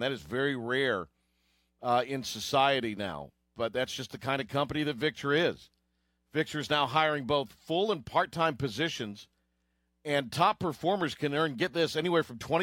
that is very rare uh, in society now. But that's just the kind of company that Victra is. Victra is now hiring both full and part time positions, and top performers can earn, get this, anywhere from